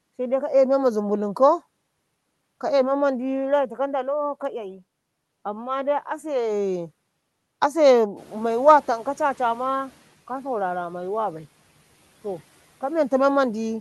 sedai ka eyi memma zumbulunko ka eyi an memmandi rayi tikau ndalo ndala ka eyi amma ase maiwa tanko cacama kasurara maiwa mbai toh kamentau memmandi